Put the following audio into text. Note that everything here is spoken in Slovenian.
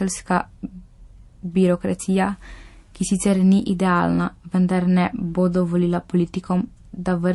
bruseljska birokracija, ki sicer ni idealna, vendar ne bo dovolila politikom, da